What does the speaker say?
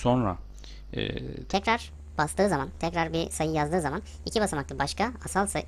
sonra e, tekrar bastığı zaman, tekrar bir sayı yazdığı zaman iki basamaklı başka, asal sayı,